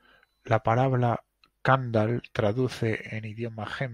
La palabra ""Kandal"" traduce en idioma jemer